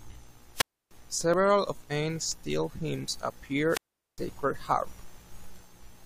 Several of Anne Steele's hymns appear Sacred Harp.